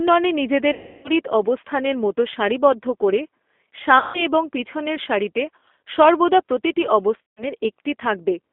ঘূর্ণনে নিজেদের বিপরীত অবস্থানের মতো সারিবদ্ধ করে, সামনে এবং পিছনের সারিতে সর্বদা প্রতিটি অবস্থানের একটি থাকবে।